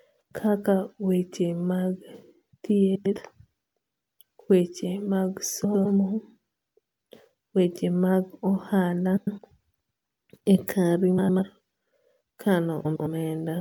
kaka weche mag thieth, weche mag somo, weche mag ohala e kari mar kano omenda.